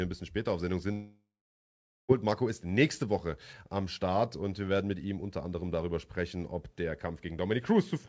hier ein bisschen später auf Sendung sind. Marco ist nächste Woche am Start und wir werden mit ihm unter anderem darüber sprechen, ob der Kampf gegen Dominic Cruz zu früh